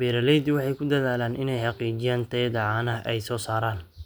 Beeraleydu waxay ku dadaalaan inay xaqiijiyaan tayada caanaha ay soo saaraan.